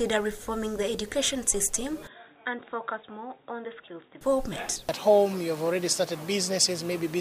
reforming the education system and focus more on the skills development. At home, you've already started businesses, maybe